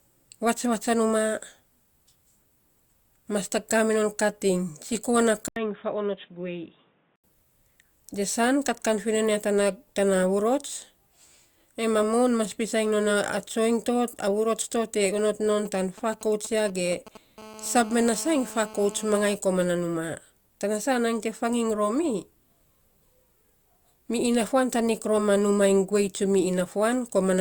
vatsvats a nuumma, mas kaminon kat iny tsikoo na ka iny fa onots guei. Jesan, kat kan finon ya tana tana vurots ain ma moun ma pisainy non a tsoiny to a vurots to te onot non tan fakouts ya, ge sab me na sa iny fakouts mangai iny koman na nuuma. Tana saa nainy te faging romi mi inafuan tanik rom a nuuma inu guei koman